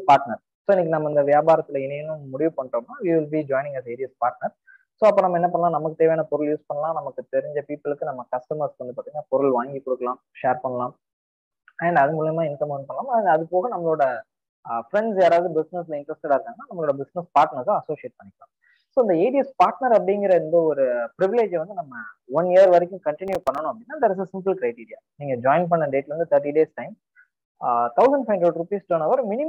partner so இன்னைக்கு நம்ம இந்த வியாபாரத்தில் இணையணும் முடிவு பண்ணுறோம்னா we will be joining as ADS partner so அப்போ நம்ம என்ன பண்ணலாம் நமக்கு தேவையான பொருள் யூஸ் பண்ணலாம் நமக்கு தெரிஞ்ச பீப்புளுக்கு நம்ம கஸ்டமர்ஸ்க்கு வந்து பார்த்தீங்கன்னா பொருள் வாங்கி கொடுக்கலாம் ஷேர் பண்ணலாம் அண்ட் அது மூலயமா இன்கம் ஏர்ன் பண்ணலாம் அண்ட் அது போக நம்மளோட ஃப்ரெண்ட்ஸ் யாராவது பிஸ்னஸ்ல இன்ட்ரெஸ்டடாக இருக்காங்கன்னா நம்மளோட பிஸ்னஸ் பார்ட்னர்ஸும் அசோசியேட் பண்ணிக்கலாம் ஸோ இந்த ஏடிஎஸ் பார்ட்னர் அப்படிங்கிற இந்த ஒரு ப்ரிவிலேஜை வந்து நம்ம ஒன் இயர் வரைக்கும் கண்டினியூ பண்ணணும் அப்படின்னா there is a simple criteria நீங்கள் ஜாயின் பண்ண டேட்லேருந்து thirty days time thousand five hundred rupees turnover minimum